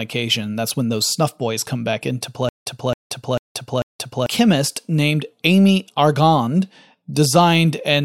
occasion. That's when those snuff boys come back into play. chemist named Aimé Argand designed an